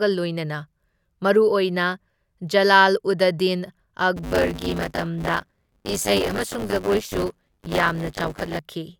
ꯂꯣꯏꯅꯅ ꯃꯔꯨꯑꯣꯏꯅ ꯖꯂꯥꯜ ꯎꯗ ꯗꯤꯟ ꯑꯛꯕꯔꯒꯤ ꯃꯇꯝꯗ ꯏꯁꯩ ꯑꯃꯁꯨꯡ ꯖꯒꯣꯏꯁꯨ ꯌꯥꯝꯅ ꯆꯥꯎꯈꯠꯂꯛꯈꯤ꯫